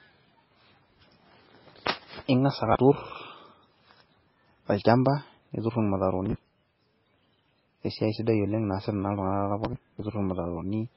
ingas ake atur tolchampa, nitur irmutaroni, naa esiai sidai naasita taata iltunganak pookin. nitur irmutaroni,